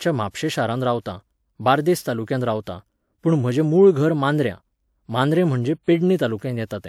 म्हापशें शारांत रावतां, बार्देस तालुक्यांत रावतां, पूण म्हजें मूळ घर मांद्र्यां, मांद्रें म्हणजें पेडणे तालुक्यांत येता तें